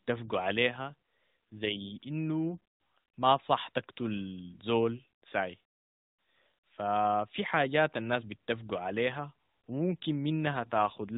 بيتفقوا عليها، زي إنو ما صح تقتل زول ساي، ففي حاجات الناس بيتفقوا عليها و ممكن منها تاخد